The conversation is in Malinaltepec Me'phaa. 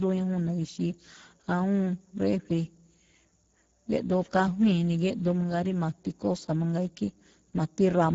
ñajuun ne̱, na̱gi̱xi̱i awúun refri. Géꞌdoo kajwíin ne̱, géꞌdoo mangaa rí ma̱ti cosa mangaa ikhín, ma̱ti ra̱mbo